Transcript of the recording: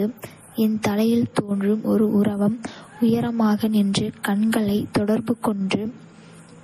​​என் தலையில் தோன்றும் ஒரு உருவம், உயரமாக நின்று, கண்களைத் தொடர்புகொண்டு,